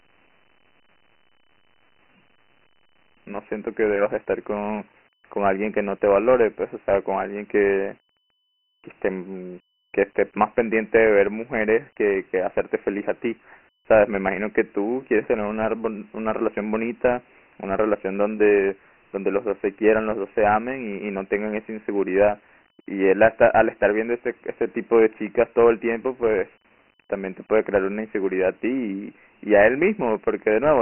No siento que debas estar con, con alguien que no te valore, pues, o sea, con alguien que, que estén, que esté más pendiente de ver mujeres que, que hacerte feliz a ti. ¿Sabes? Me imagino que tú quieres tener una, bon- una relación bonita, una relación donde, donde los dos se quieran, los dos se amen y, y no tengan esa inseguridad. Y él hasta, al estar viendo ese, ese tipo de chicas todo el tiempo, pues también te puede crear una inseguridad a ti y, y a él mismo, porque de nuevo,